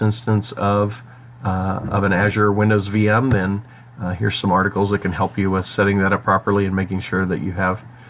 instance of uh, of an Azure Windows VM, then uh, here's some articles that can help you with setting that up properly and making sure that you have